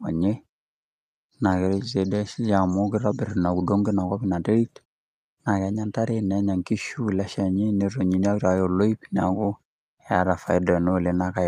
onyaw, naa keretisho, amu kitobir Ina terit eina kop, naa Kenya nkishu, nenya nkishu ele Shani, netonieki aitaas olopiro, neeku eeta faida ena oleng, naa